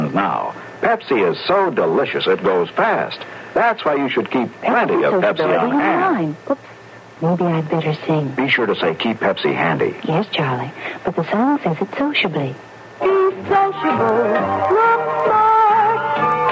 now. Pepsi is so delicious, it goes fast. That's why you should keep plenty Pepsi of Pepsi on hand. Oops. Maybe I'd better sing. Be sure to say, keep Pepsi handy. Yes, Charlie. But the song says it sociably. Be sociable. Look smart.